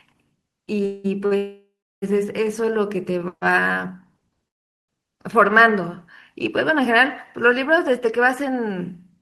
Y pues es eso lo que te va formando. Y pues bueno, en general, los libros desde que vas en...